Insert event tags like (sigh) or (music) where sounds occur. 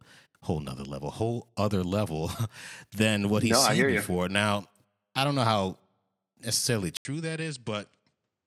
whole nother level, whole other level (laughs) than what he's no, seen before. You. Now I don't know how necessarily true that is, but